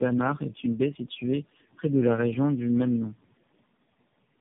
d'Eldamar est une baie située près de la région du même nom.